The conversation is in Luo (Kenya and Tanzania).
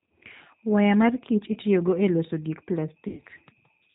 Waya mar Kich itiyogo e loso gik plastik.